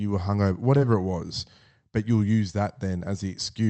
were hungover, whatever it was. But you'll use that then as the excuse,